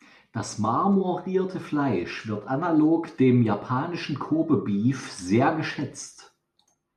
Das marmorierte Fleisch wird analog dem japanischen Kobe-Beef sehr geschätzt.